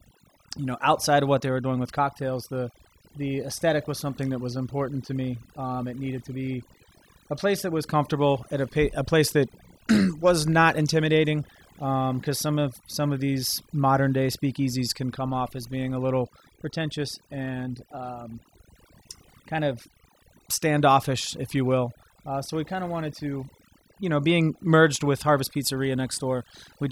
you know, outside of what they were doing with cocktails, the the aesthetic was something that was important to me. Um, it needed to be a place that was comfortable, at a, pa- a place that was not intimidating, because um, some of some of these modern day speakeasies can come off as being a little pretentious and um, kind of standoffish, if you will. Uh, so we kind of wanted to, you know, being merged with Harvest Pizzeria next door, we